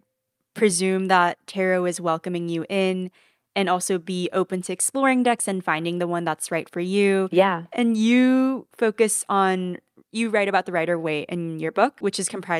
presume that tarot is welcoming you in and also be open to exploring decks and finding the one that's right for you. Yeah. And you focus on you write about the Rider Waite in your book, which is comprised